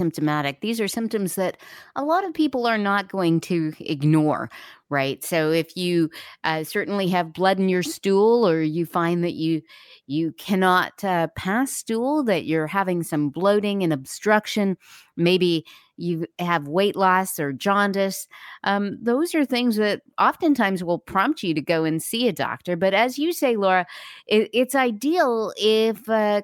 symptomatic, these are symptoms that a lot of people are not going to ignore, right? So, if you uh, certainly have blood in your stool, or you find that you you cannot uh, pass stool, that you're having some bloating and obstruction, maybe you have weight loss or jaundice, um, those are things that oftentimes will prompt you to go and see a doctor. But as you say, Laura, it, it's ideal if uh,